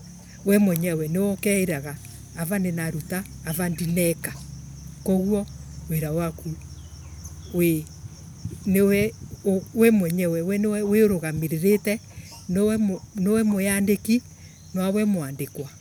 we mwenyewe niwe ukeiraga ava ninavuta ava ndineka koguo wira waku wii niwe we mwenyewe niwe wirugamiririte niwe mwiandaki nouawe mwandikwa.